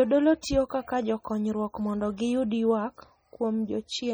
Jodolo tiyo kaka jokonyruok mondo giyud ywak kuom jochiende.